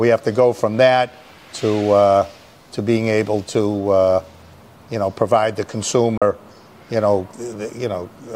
we have to go from that to uh, to being able to, uh, you know, provide the consumer, you know, the, you know,